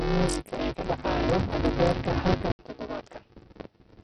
muusiga ee ka dhacaya agagaarka halkan todobaadkan?